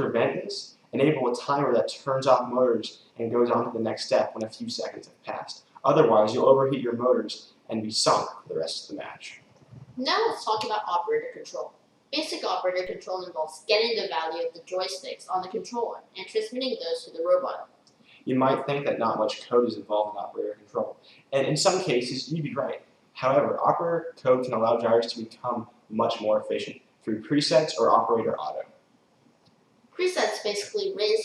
prevent this, enable a timer that turns off motors and goes on to the next step when a few seconds have passed. Otherwise, you'll overheat your motors and be sunk for the rest of the match. Now let's talk about operator control. Basic operator control involves getting the value of the joysticks on the controller and transmitting those to the robot. You might think that not much code is involved in operator control, and in some cases, you'd be right. However, operator code can allow gyros to become much more efficient through presets or operator auto. Presets basically raise